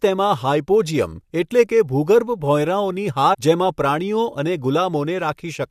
તેમાં હાયપોજીયમ એટલે કે ભૂગર્ભ ભોંયરાઓની હારમાળા જેમાં પ્રાણીઓ અને ગુલામોને રાખી